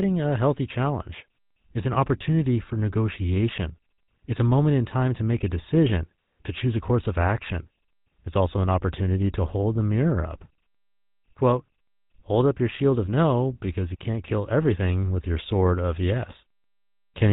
a healthy challenge. It's an opportunity for negotiation. It's a moment in time to make a decision, to choose a course of action. It's also an opportunity to hold the mirror up. Quote, hold up your shield of no because you can't kill everything with your sword of yes. Kenny